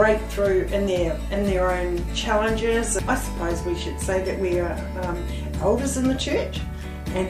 break through in their in their own challenges. I suppose we should say that we are um, elders in the church and